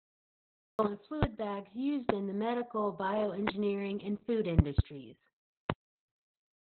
and fluid bags used in the medical, bioengineering and food industries.